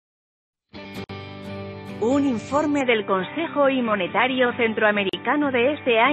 Un informe del Consejo y Monetario Centroamericano de este